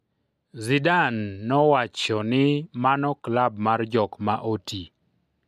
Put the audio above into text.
Zidane nowacho ni mano klab mar jok ma oti.